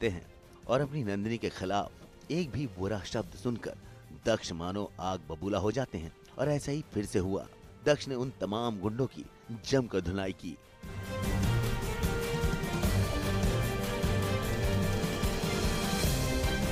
हैं और अपनी नंदिनी के खिलाफ एक भी बुरा शब्द सुनकर दक्ष मानो आग बबूला हो जाते हैं और ऐसा ही फिर से हुआ दक्ष ने उन तमाम गुंडों की जमकर धुनाई की